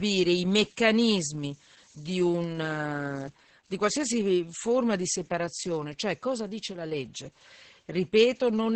capire i meccanismi di, un, eh, di qualsiasi forma di separazione, cioè cosa dice la legge ripeto, non